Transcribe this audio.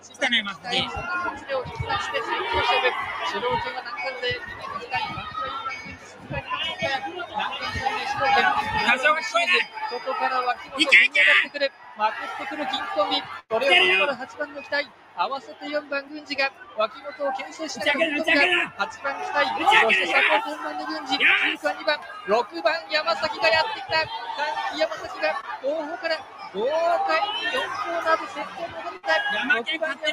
期待そのもつれを引き出して先行勝負主導権は難関勢逃げてきたいバントインラグン静かに関難関勢主導権外から脇の先に上がってくるそれを引っ張る8番の期待合わせて4番軍司が脇元を牽制しながら打8番期待そして佐藤3番の軍司中間2番6番山崎がやってきた3期山崎が後方から豪快に4コーナーで先頭を伸びた6番山